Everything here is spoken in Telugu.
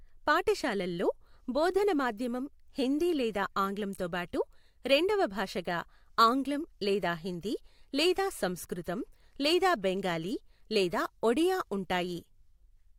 పాఠశాలల్లో బోధన మాధ్యమం హిందీ లేదా ఆంగ్లంతో బాటు రెండవ భాషగా ఆంగ్లం లేదా హిందీ లేదా సంస్కృతం లేదా బెంగాలీ లేదా ఒడియా ఉంటాయి.